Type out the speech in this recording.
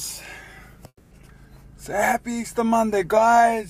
So happy Easter Monday, guys.